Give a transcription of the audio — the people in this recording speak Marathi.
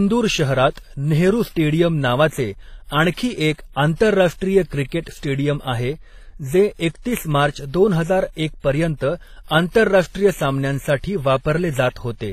इंदूर शहरात नेहरू स्टेडियम नावाचे आणखी एक आंतरराष्ट्रीय क्रिकेट स्टेडियम आहे, जे एकतीस मार्च दोन हजार एक पर्यंत आंतरराष्ट्रीय सामन्यांसाठी वापरले जात होते.